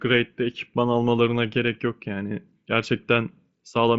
grade'de ekipman almalarına gerek yok yani. Gerçekten sağlam